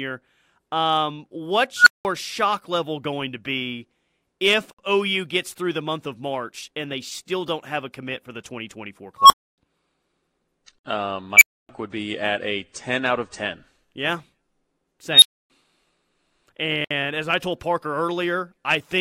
Um, what's your shock level going to be if OU gets through the month of March and they still don't have a commit for the 2024 Um, my shock would be at a 10 out of 10. Yeah, same. And as I told Parker earlier, I